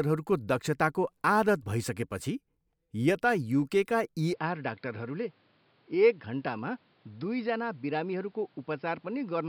डाक्टरहरूको दक्षताको आदत भइसकेपछि यता युकेका ईआर डाक्टरहरूले एक घन्टामा दुईजना बिरामीहरूको उपचार पनि गर्न